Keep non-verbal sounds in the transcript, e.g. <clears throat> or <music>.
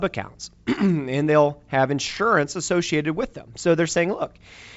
accounts <clears throat> and they'll have insurance associated with them. So they're saying, look,